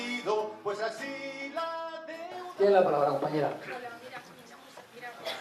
pues así la de. Tiene la palabra, compañera.